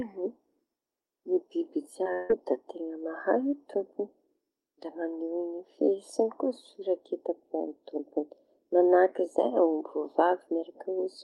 ny biby jiaby da tena mahay ny tompoñy. Da maneho fihetsem-po ko sy firaketam-po amin'ny tompoñy. Manahaky zay aomby vavy miaraky aosy